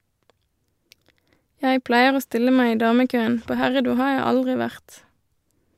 Jeg pleier å stille meg i damekøen, på herredo har jeg aldri vært.